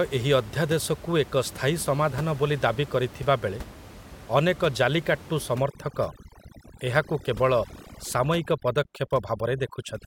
ଏହି ଅଧ୍ୟାଦେଶକୁ ଏକ ସ୍ଥାୟୀ ସମାଧାନ ବୋଲି ଦାବି କରିଥିବାବେଳେ, ଅନେକ ଜାଲିକାଟ୍ଟୁ ସମର୍ଥକ ଏହାକୁ କେବଳ 'ସାମୟିକ ପଦକ୍ଷେପ' ଭାବରେ ଦେଖୁଛନ୍ତି